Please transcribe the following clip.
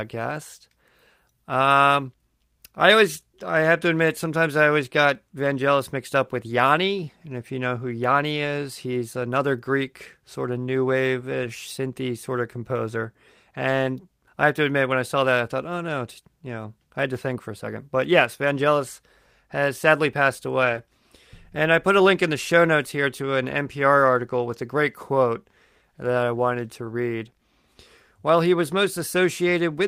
podcast. Um, I always, I have to admit, sometimes I always got Vangelis mixed up with Yanni, and if you know who Yanni is, he's another Greek sort of new wave ish synthy sort of composer, and I have to admit, when I saw that, I thought, oh no, you know, I had to think for a second. But yes, Vangelis has sadly passed away. And I put a link in the show notes here to an NPR article with a great quote that I wanted to read. While he was most associated with